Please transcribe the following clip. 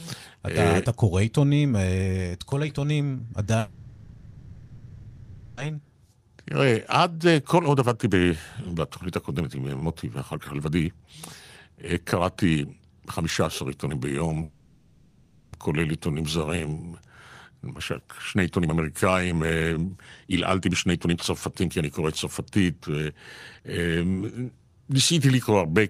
אתה, אה, אתה קורא עיתונים? אה, את כל העיתונים עדיין? תראה, עד אה, כל עוד עבדתי ב, בתוכנית הקודמת עם מוטי ואחר כך לבדי, קראתי 15 עיתונים ביום, כולל עיתונים זרים. למשל, שני עיתונים אמריקאים, הלעלתי בשני עיתונים צרפתים כי אני קורא צרפתית. ניסיתי לקרוא הרבה